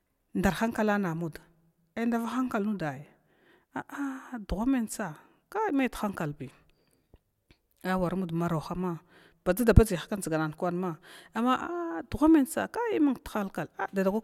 ndar hankalana amud ka ndavad ai ndva hnkal nudai a a dughmn tsa kai maidughunkalbi awara mud marauhama badʒada badʒgi ha kwan kdʒgananma, amma a a duga man tsa a kai mgdhnkal dadakwa